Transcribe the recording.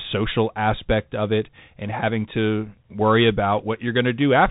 social aspect of it, and having to worry about what you're going to do